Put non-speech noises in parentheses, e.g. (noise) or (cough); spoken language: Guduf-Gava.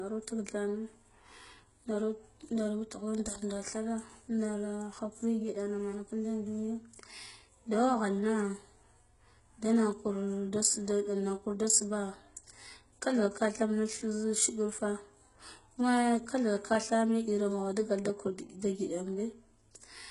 ndar witgha tikthana ndar ndar ndathana ndara khakuri siɗena mana ƙinda duniya duwaghanna de na kur da sule (hesitation) da nakur da subha kathga kath tham zun na shiɗur fa na kathga kathame iri mugha nda giɗa imbe